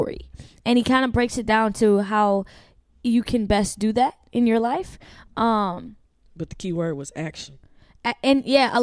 and he kind of breaks it down to how you can best do that in your life um, but the key word was action and yeah, a